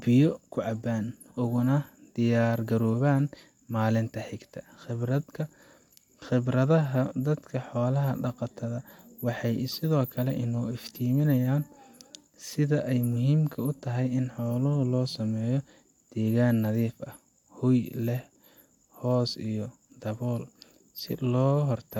biyo ka cabaan, uguna diyaargaroobaan maalinta xigta. Khibradda dadka xoolaha dhaqda waxay sidoo kale inoo iftiiminayaan sida ay muhiimka u tahay in xoolaha loo sameeyo deegaan nadiif ah, hoy leh hoos iyo dabool, si looga hortago